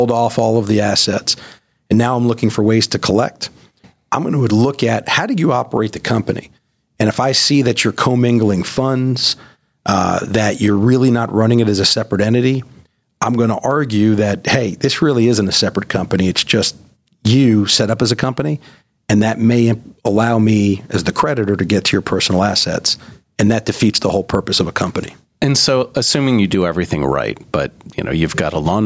off all of the assets, and now I'm looking for ways to collect. I'm going to look at how do you operate the company, and if I see that you're commingling funds, uh, that you're really not running it as a separate entity, I'm going to argue that hey, this really isn't a separate company. It's just you set up as a company, and that may allow me as the creditor to get to your personal assets, and that defeats the whole purpose of a company. And so, assuming you do everything right, but you know, you've got a lawn